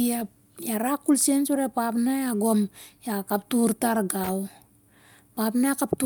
A rak kol sen sur ep ap na gom tar gau. Ap na kaptur